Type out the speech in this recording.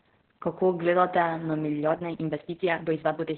Kako gledate na milijardne investicije v izvedbo teh